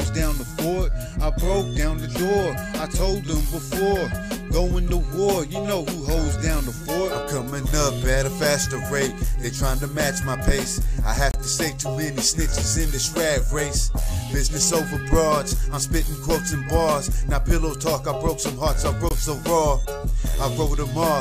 down the fort. I broke down the door, I told them before going to war, you know who holds down the fort. I'm coming up at a faster rate, they trying to match my pace. I have to say too many snitches in this rat race. Business over broads, I'm spitting quotes and bars. Now pillow talk, I broke some hearts, I broke so raw. I wrote them off,